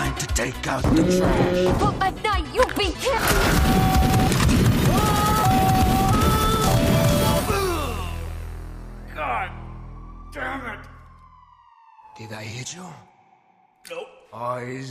Take out the trash. But at night, you be killed. God damn it. Did I hit you? Nope. Oh, is